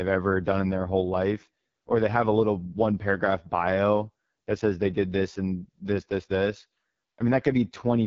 ever done in their whole life, or they have a little one paragraph bio that says they did this and this, this, this. I mean, that could be 25